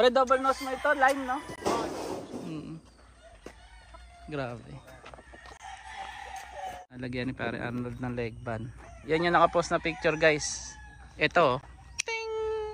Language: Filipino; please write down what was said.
Pre, double nose mo ito, line, no? Mm. Grabe. Grabe. Nalagyan ni pare Arnold ng leg band. Yan yung nakapost na picture guys. Ito. Oh. Ting!